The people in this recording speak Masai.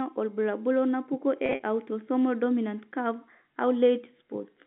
irbulabul onaapuku eautosomal dominant caf au lait spots?